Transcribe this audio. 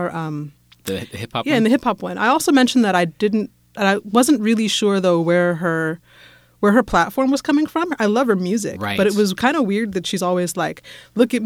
um, the hip hop. Yeah, one? in the hip hop one. I also mentioned that I didn't. I wasn't really sure though where her where her platform was coming from. I love her music, right. but it was kind of weird that she's always like, "Look at